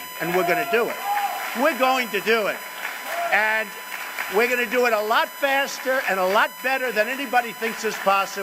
And we're going to do it. We're going to do it. And we're going to do it a lot faster and a lot better than anybody thinks is possible.